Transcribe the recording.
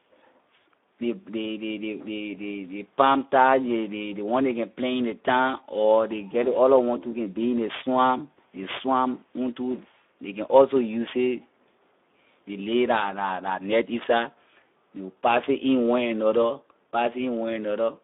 palmtach ley ley ley one ley can plant in the town or ley get ley other one too can be in ley swamp ley swamp own too ley can also use it ley lay la la net in side you pass in one another pass it in one another